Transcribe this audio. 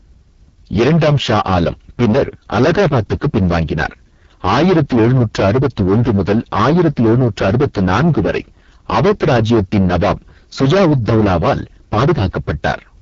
இரண்டாம் ஷா ஆலம் பின்னர் அலகாபாத்துக்கு பின்வாங்கினார், ஆயிரத்து எழுநூற்று அறுபத்து ஒன்று முதல் ஆயிரத்து எழுநூற்று அறுபத்து நான்கு வரை அவத் ராஜ்ஜியத்தின் நவாப் சுஜா உத் தௌலாவால் பாதுகாக்கப்பட்டார்.